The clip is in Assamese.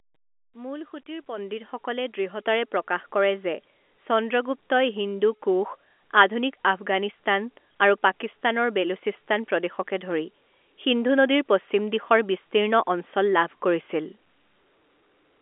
মূলসুঁতিৰ পণ্ডিতসকলে দৃঢ়তাৰে প্ৰকাশ কৰে যে চন্দ্ৰগুপ্তই হিন্দু কুশ, আধুনিক আফগানিস্তান আৰু পাকিস্তানৰ বেলুচিস্তান প্ৰদেশকে ধৰি সিন্ধু নদীৰ পশ্চিম দিশৰ বিস্তীৰ্ণ অঞ্চল লাভ কৰিছিল।